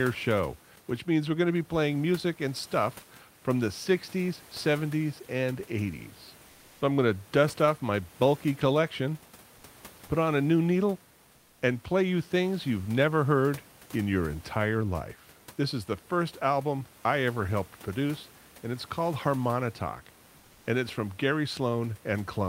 show, which means we're going to be playing music and stuff from the 60s, 70s, and 80s. So I'm going to dust off my bulky collection, put on a new needle, and play you things you've never heard in your entire life. This is the first album I ever helped produce, and it's called Harmonitalk and it's from Gary Sloan and